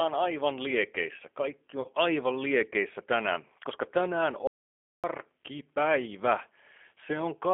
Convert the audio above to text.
aivan liekeissä. Kaikki on aivan liekeissä tänään, koska tänään on karkkipäivä. Se on